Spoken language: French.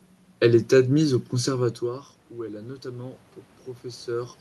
Elle est admise au Conservatoire où elle a notamment pour professeur